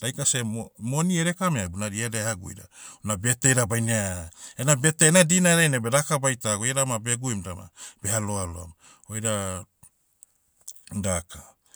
daika seh mo- moni edekam eabi. Unabe iabe eha gui da, na birthday da baine ha, ena birthday ena dina dainai beh daka baitagwa. Ia dama beguim dama, beha loaloam. Oida, daka,